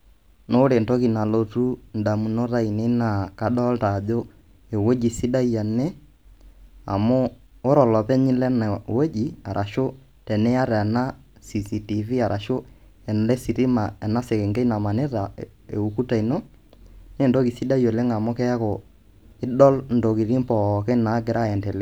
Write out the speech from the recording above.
naa ore entoki nalotu indamunot ainei naa kadolita ajo eweji sidai ene amuu ore olopeny le ineweji arashu tenieta ena CCTV arashub enda esitima ana eseeng'ei namanita eukuta ino naa entoki sidai oleng amuu keaku idol ntokitin pooki naagira endelea